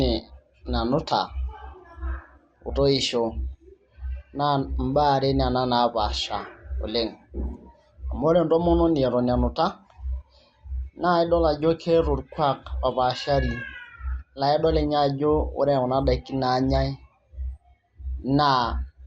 nanuta atoisho naa imbaa are nana napaasha oleng amu ore entomononi eton enuta naa idol ajo keeta orkuak opaashari laidol ninye ajo ore kuna daiki nanyae naa